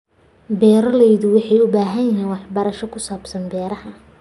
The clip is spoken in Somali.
Beeraleydu waxay u baahan yihiin waxbarasho ku saabsan beeraha.